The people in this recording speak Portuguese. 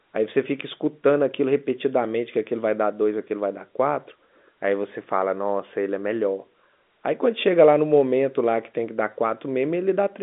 Aí você fica escutando aquilo repetidamente, que aquele vai dar dois, aquele vai dar quatro. Aí você fala, nossa, ele é melhor. Aí quando chega lá no momento lá que tem que dar 4 mesmo, ele dá